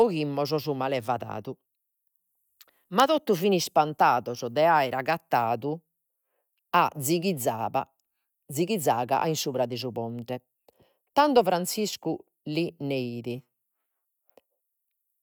su malevadadu. Ma totu fin ispantados de aere agattadu a zighizaga a in subra de su ponte. Tando Franziscu lis neit.